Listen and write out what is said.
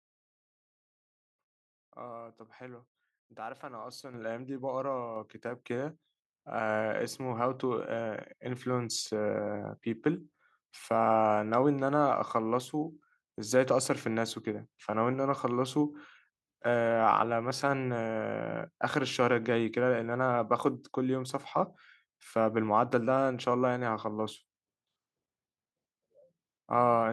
اه طب حلو انت عارف انا اصلا الايام دي بقرا كتاب كده آه اسمه How to آه Influence آه People فناوي إن أنا أخلصه إزاي تأثر في الناس وكده فناوي إن أنا أخلصه آه على مثلا آه آخر الشهر الجاي كده لأن أنا باخد كل يوم صفحة فبالمعدل ده إن شاء الله يعني هخلصه آه